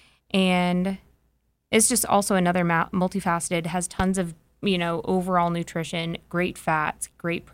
and it's just also another multifaceted. Has tons of you know overall nutrition, great fats, great